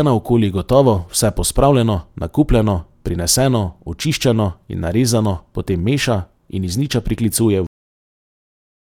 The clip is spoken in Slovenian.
naokoli gotovo, vse pospravljeno, nakupljeno, prineseno, očiščeno in narezano, potem meša in iz niča priklicuje